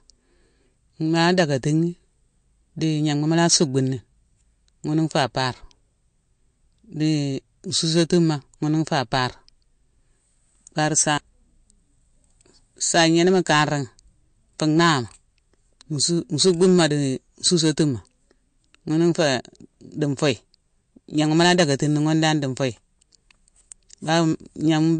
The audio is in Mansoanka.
mu la dackatighi di gnama mu la suckbuni ghunu ifé apart di nsusétighi ghunu ifé apart. Bar-sa. Sayigna, ni mu kanraghi, fu nahama nsucbumma di nsusétighi ghune ifé di nfuye. Gnaghma mu la dackatini ghune di ifuye. Bao-gnan-mbangh